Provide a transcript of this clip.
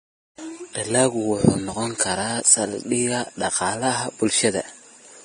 Dalaggu wuxuu noqon karaa saldhigga dhaqaalaha bulshada.